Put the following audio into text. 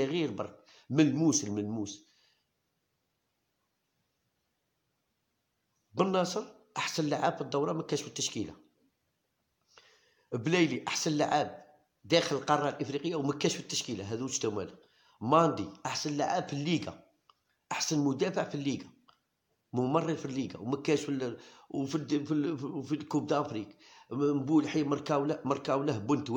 صغير برك ملموس الملموس بن ناصر احسن لعاب في الدوره ما كانش في التشكيله بلايلي احسن لعاب داخل القاره الافريقيه وما كانش في التشكيله هذو اجتمعوا ماندي احسن لاعب في الليغا احسن مدافع في الليغا ممرر في الليغا وما كانش في ال... وفي ال... في, ال... في الكوب دافريك مبولحي حي مركاوله مركاو بنت